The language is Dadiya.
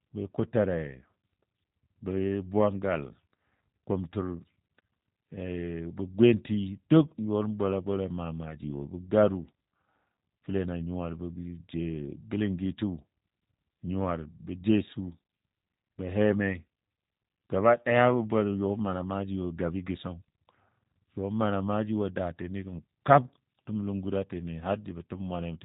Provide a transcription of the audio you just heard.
bə kuture n bə bwangal kumtir bə gwenti duk n yɔn bola bolai n maa maaji wo. Bə garu fəlen a nyuwar bə gilengitu, nyuwar bə jesu bə heme gaba daya bə bola yɔ mala maaji wo ƴɔ maana maajiwo daatini gəm kab təm lungudatini har jəbɔ təm mwanetini